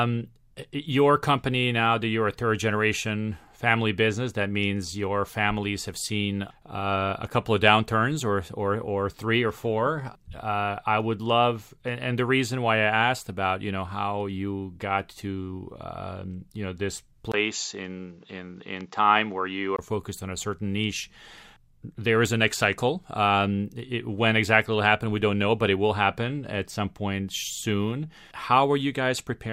Um, your company now that you're a third generation family business, that means your families have seen uh, a couple of downturns or, or, or three or four. Uh, I would love, and, and, the reason why I asked about, you know, how you got to, um, you know, this place in, in, in time where you are focused on a certain niche there is a next cycle. Um, it, when exactly will happen, we don't know, but it will happen at some point soon. How are you guys